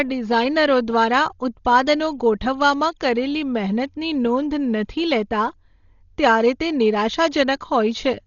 ડિઝાઈનરો દ્વારા ઉત્પાદનો ગોઠવવામાં કરેલી મહેનતની નોંધ નથી લેતા, ત્યારે તે નિરાશાજનક હોય છે.